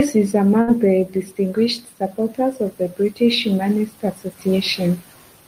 is among the Distinguished Supporters of the British Humanist Association.